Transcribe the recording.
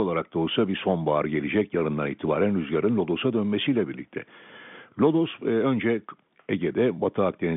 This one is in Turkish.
olarak da olsa bir sonbahar gelecek yarından itibaren rüzgarın Lodos'a dönmesiyle birlikte. Lodos e, önce Ege'de Batı Akdeniz'e